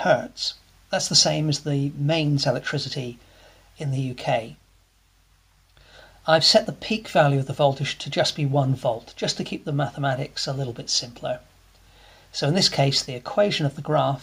Hertz. That's the same as the mains electricity in the UK. I've set the peak value of the voltage to just be 1 volt, just to keep the mathematics a little bit simpler. So in this case, the equation of the graph